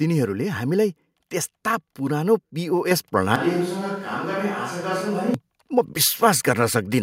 तिनीहरूले हामीलाई त्यस्ता पुरानो पिओएस प्रणालीहरूसँग काम गर्ने आशा गर्छन् भनी म विश्वास गर्न सक्दिन।